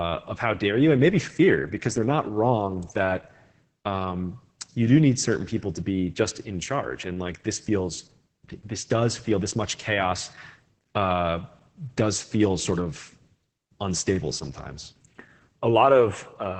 of how dare you and maybe fear because they're not wrong that um, you do need certain people to be just in charge. And like this feels, this does feel this much chaos uh, does feel sort of unstable sometimes. A lot of